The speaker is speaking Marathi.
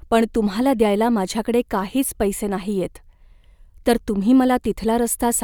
पण तुम्हाला द्यायला माझ्याकडे काहीच पैसे नाहीयेत, तर तुम्ही मला तिथला रस्ता